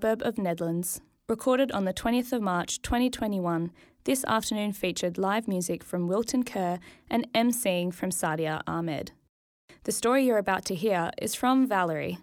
of Nedlands, recorded on the 20th of March 2021. This afternoon featured live music from Wilton Kerr and emceeing from Sadia Ahmed. The story you're about to hear is from Valerie.